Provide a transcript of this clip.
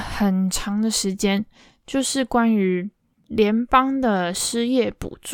很长的时间，就是关于联邦的失业补